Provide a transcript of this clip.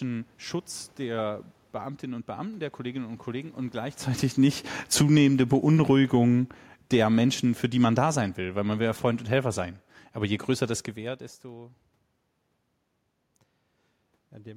Schutz der Beamtinnen und Beamten, der Kolleginnen und Kollegen und gleichzeitig nicht zunehmende Beunruhigung der Menschen, für die man da sein will, weil man will ja Freund und Helfer sein. Aber je größer das Gewehr, desto. An dem